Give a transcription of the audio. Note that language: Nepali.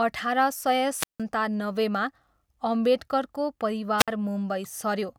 अठार सय सन्तानब्बेमा, अम्बेडकरको परिवार मुम्बई सऱ्यो,